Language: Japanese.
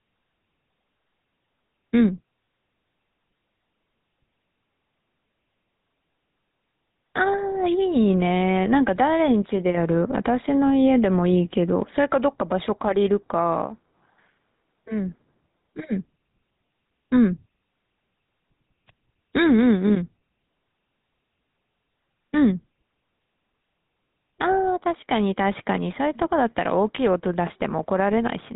うん。ああ、いいね。なんか誰ん家でやる私の家でもいいけど、それかどっか場所借りるか。うん、うん、うん、うん、うん、うん。うんああー、確かに確かに。そういうとこだったら大きい音出しても怒られないし